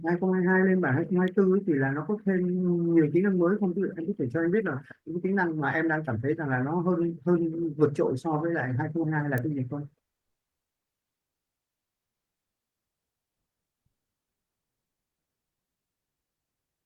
2022 lên bản 2024 ấy thì là nó có thêm nhiều tính năng mới không? Ví dụ anh có thể cho anh biết là những tính năng mà em đang cảm thấy rằng là nó hơn hơn vượt trội so với lại 2022 là cái gì không?